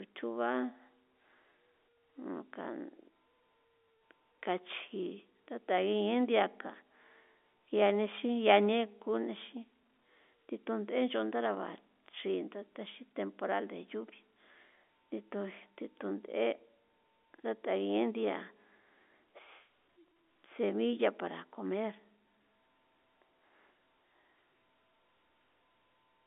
tjuba kan kachji thatagi endia ka bianexin yane kunexin thithu nd'e ncho ndaraba chri ndataxin temporal de lluvia nithu thitu nd'e thathegi endia si semilla para comer.